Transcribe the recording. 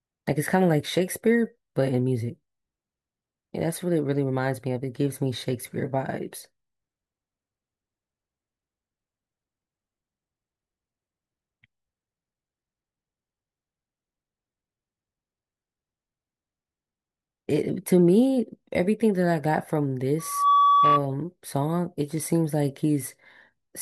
Like it's kind of like Shakespeare, but in music. And that's what it really reminds me of. It gives me Shakespeare vibes. It to me, everything that I got from this um song, it just seems like he's